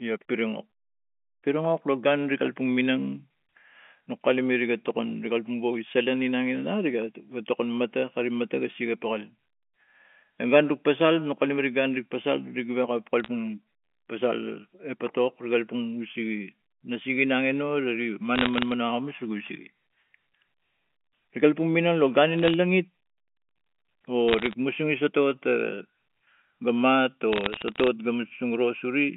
ia piringok piringok lo gun ri kalapang miang no kalume riga tokon riga tokon mata kari mata siak ek pakal e gun ri pasal kalime gun ri pasal ri gewek ga kalapang pasal epatok ri kalapang u sigi na sigi inang anu neri manman a kus ri sigi ri kalapang minang lo gun ina langnet o musunge sotot ga soto musmusung ro sure